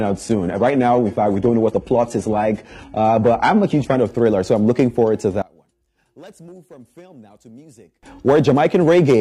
out soon. Right now, in fact, we don't know what the plot is like, uh, but I'm a huge fan of Thriller, so I'm looking forward to that one. Let's move from film now to music, where Jamaican reggae